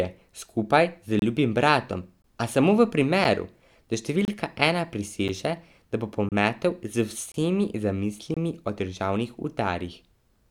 skupaj z ljubim bratom, a samo v primeru, da številka ena priseže, da bo pometel z vsemi zamislimi o državnih udarih.